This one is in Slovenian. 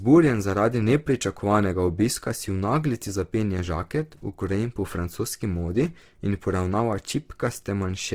Razburjen zaradi nepričakovanega obiska si v naglici zapenja žaket, ukrojen po francoski modi, in poravnava čipkaste manšete.